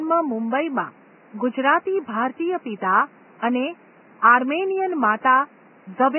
મુંબઈમાં ગુજરાતી ભારતીય પિતા અને આર્મેનિયન માતા ઝબેલ